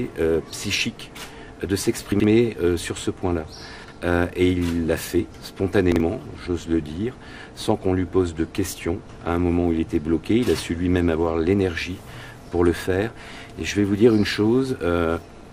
euh, psychique de s'exprimer sur ce point-là. Euh, et il l'a fait spontanément, j'ose le dire, sans qu'on lui pose de questions. À un moment où il était bloqué, il a su lui-même avoir l'énergie pour le faire. Et je vais vous dire une chose, euh,